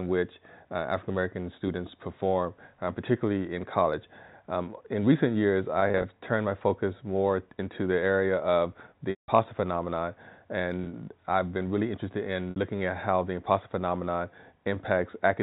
in which uh, African American students perform, uh, particularly in college. Um, in recent years, I have turned my focus more into the area of the imposter phenomenon, and I've been really interested in looking at how the imposter phenomenon impacts